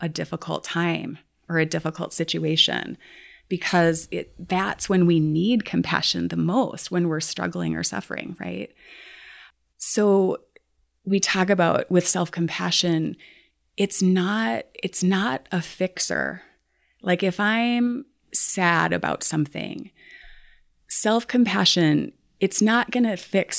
a difficult time or a difficult situation because it, that's when we need compassion the most when we're struggling or suffering, right? So we talk about with self-compassion, it's not it's not a fixer. Like if I'm sad about something, self-compassion, it's not going to fix